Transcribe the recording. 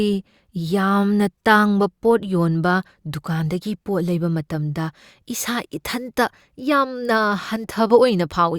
ꯌꯥꯝꯅ ꯇꯥꯡꯕ ꯄꯣꯠ ꯌꯣꯟꯕ ꯗꯨꯀꯥꯟꯗꯒꯤ ꯄꯣꯠ ꯂꯩꯕ ꯃꯇꯝꯗ ꯏꯁꯥ ꯏꯊꯟꯇ ꯌꯥꯝꯅ ꯍꯟꯊꯕ ꯑꯣꯏꯅ ꯐꯥꯎꯢ꯫